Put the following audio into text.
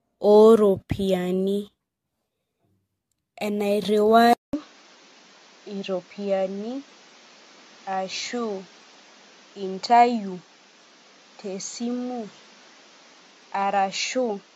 oropiyiani nairiwari ropiyani imtau tesimu arashu